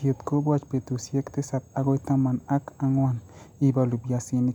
kobooch peetuusyek tisap agoi taman ak ang'wan, ibolu piasinik